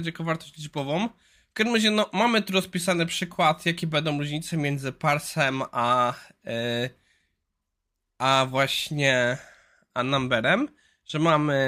jako wartość liczbową. W każdym razie, no, mamy tu rozpisany przykład, jakie będą różnice między parsem a, e, a właśnie a numberem, że mamy